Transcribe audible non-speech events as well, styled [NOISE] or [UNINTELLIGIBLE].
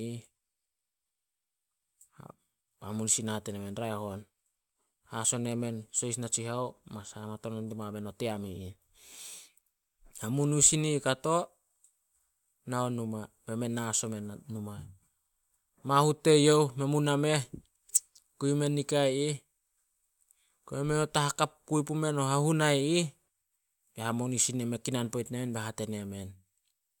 ih. Hamusin hate men, "Raeh on." Haso nemen sohis natsinao must hamatonan me diba men o team i ih. Hamunisin i ih kato, na o numa, be men na as o men numa. Mahut teyouh, men mu nameh. Kui men nikai ih, [UNINTELLIGIBLE] mei not a hakap, kui pumen o hahuna ih, be hamunisin me kinan poit nemen, be hate nemen,